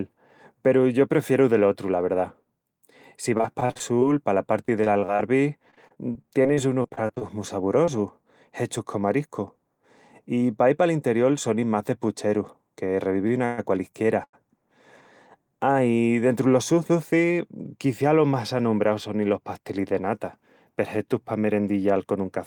peru yo prefieru del otru, la verdá... Si vas pal sul, pala parti del Algarvi, tienis unus pratus mu saborosus hechus con mariscu. I paí pal interiol, sonin más de pucherus, que revivin a qualisquiera. A, i dentri los sus ducis, quiciás los más anombraus sonin los pastelis de nata, perhetus pa merendillal con un